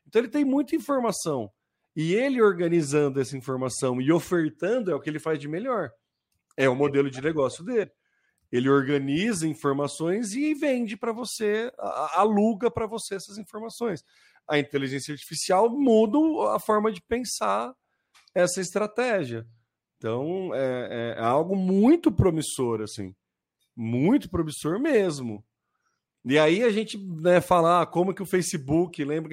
Então ele tem muita informação. E ele organizando essa informação e ofertando é o que ele faz de melhor. É o modelo de negócio dele. Ele organiza informações e vende para você, aluga para você essas informações a inteligência artificial muda a forma de pensar essa estratégia. Então, é, é, é, algo muito promissor, assim. Muito promissor mesmo. E aí a gente né, falar ah, como que o Facebook, lembra que